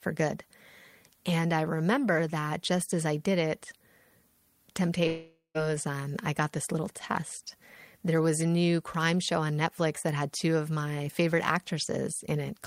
for good. And I remember that just as I did it, temptation arose and I got this little test. There was a new crime show on Netflix that had two of my favorite actresses in it